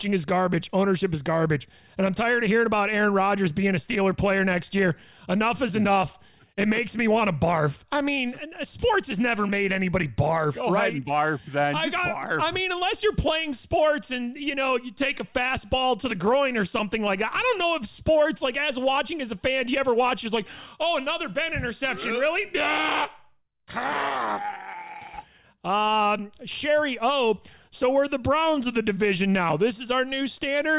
is garbage. Ownership is garbage. And I'm tired of hearing about Aaron Rodgers being a Steeler player next year. Enough is enough. It makes me want to barf. I mean, uh, sports has never made anybody barf, Go right? Ahead barf then. I, got, barf. I mean, unless you're playing sports and you know you take a fastball to the groin or something like that. I don't know if sports, like as watching as a fan, do you ever watch is like, oh, another Ben interception, really? Um, Sherry O. So we're the Browns of the division now. This is our new standard,